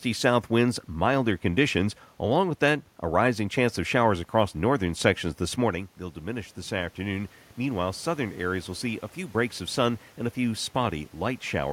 south winds, milder conditions. Along with that, a rising chance of showers across northern sections this morning. They'll diminish this afternoon. Meanwhile, southern areas will see a few breaks of sun and a few spotty light showers.